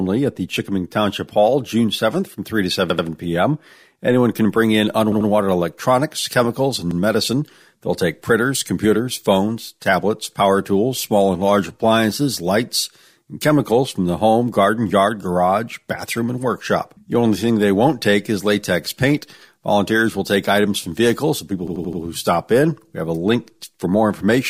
only at the Chikaming Township Hall June 7th from 3 to 7 p.m. Anyone can bring in unwanted electronics, chemicals, and medicine. They'll take printers, computers, phones, tablets, power tools, small and large appliances, lights, and chemicals from the home, garden, yard, garage, bathroom, and workshop. The only thing they won't take is latex paint. Volunteers will take items from vehicles of people who stop in. We have a link for more information